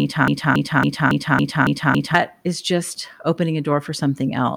that is just opening a door for something